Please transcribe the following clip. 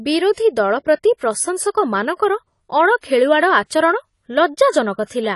ବିରୋଧୀ ଦଳ ପ୍ରତି ପ୍ରଶଂସକମାନଙ୍କର ଅଣଖେଳୁଆଡ଼ ଆଚରଣ ଲଜ୍ଜାଜନକ ଥିଲା।